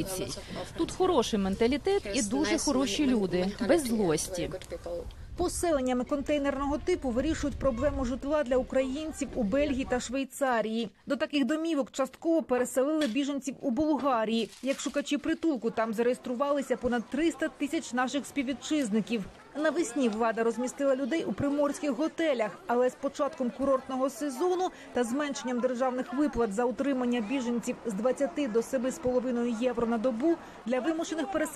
Тут хороший менталітет і дуже хороші люди без злості. Поселеннями контейнерного типу вирішують проблему житла для українців у Бельгії та Швейцарії. До таких домівок частково переселили біженців у Болгарії. Як шукачі притулку там зареєструвалися понад 300 тисяч наших співвітчизників. Навесні влада розмістила людей у приморських готелях, але з початком курортного сезону та зменшенням державних виплат за утримання біженців з 20 до 7,5 євро на добу для вимушених